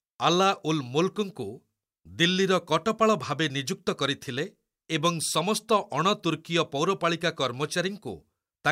ଆଲା ଉଲ୍ ମୁଲ୍କ୍‌ଙ୍କୁ ଦିଲ୍ଲୀର କଟପାଳ ଭାବେ ନିଯୁକ୍ତ କରିଥିଲେ ଏବଂ ସମସ୍ତ ଅଣତୁର୍କୀୟ ପୌରପାଳିକା କର୍ମଚାରୀଙ୍କୁ